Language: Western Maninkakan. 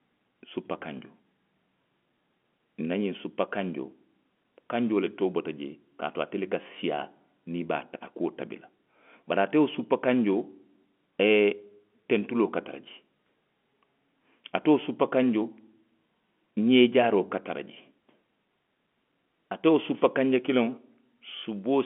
supakanjoo, nna ňiŋ supakanjoo. kanjoo le too bota jee, kaatu ate le ka siiyaa, niŋ i be a, niŋ i be a kuo tabi la. Bari ate wo supakanjoo,, tetuloo ka tara jee. Ate wo supakanjoo, ňee jaaroo ka tara jee. Ate wo supakanja kiliŋo. suboo